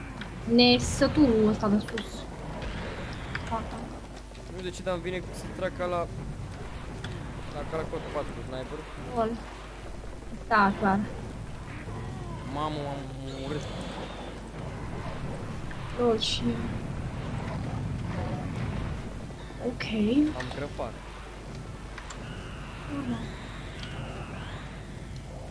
Ne săturul ăsta de sus. Fata. Nu știu de ce, dar vine să trag ca la... La ca la cotul 4 cu sniper. Bol. Da, clar. Mamă, am murit. Lol și... Ok. Am crăpat. Urmă.